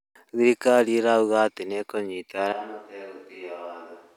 Thirikari ĩrauga atĩ nĩ ĩkũnyita arĩa mategũtĩa watho